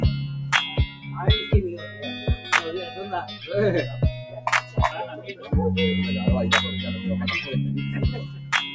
Para